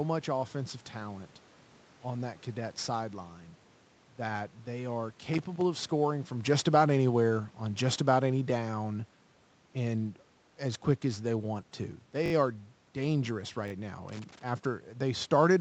much offensive talent on that cadet sideline that they are capable of scoring from just about anywhere on just about any down and as quick as they want to. They are dangerous right now. And after they started